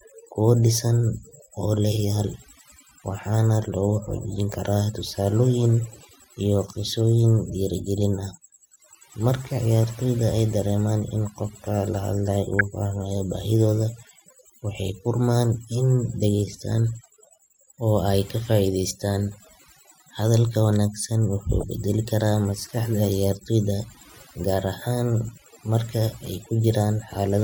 kuwo dhisan oo leh yool, waxaana lagu xoojin karaa tusaalooyin iyo qisooyin dhiirrigelin leh. Marka ciyartoyda ay dareemaan in qofka la hadlayaa uu fahmay baahidooda, waxay u furmaan inay dhageystaan oo ay ka faa’iideystaan. Hadalka wanaagsan wuxuu beddeli karaa maskaxda ciyaartoyda, gaar ahaan marka ay ku jiraan xaalado